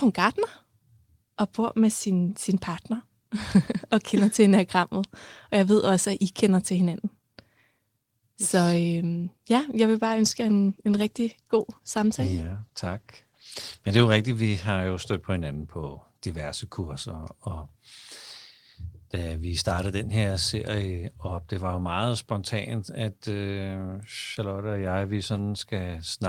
hun gartner, og bor med sin, sin partner og kender til enagrammet. Og jeg ved også, at I kender til hinanden. Yes. Så øh, ja, jeg vil bare ønske en, en rigtig god samtale. Ja, tak. Men det er jo rigtigt, vi har jo stødt på hinanden på diverse kurser og da vi startede den her serie op. Det var jo meget spontant, at øh, Charlotte og jeg, vi sådan skal snakke